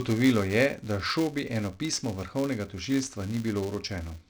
Ugotovilo je, da Šobi eno pismo vrhovnega tožilstva ni bilo vročeno.